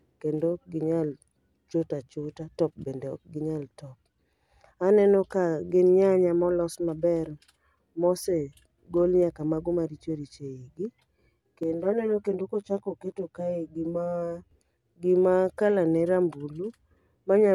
kendo ok ginyal chot achota top bende ok ginyal top. Aneno ka gin nyanya molos maber, mose gol nyaka mago maricho richo e igi. Kendo aneno kendo kochakoketo kae gima gima kala ne rambulu, manyalo